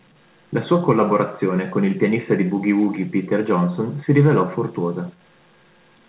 La sua collaborazione con il pianista di boogie-woogie Pete Johnson si rivelò fruttuosa.